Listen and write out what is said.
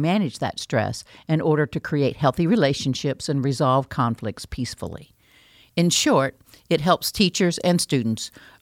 manage that stress in order to create healthy relationships and resolve conflicts peacefully. In short, it helps teachers and students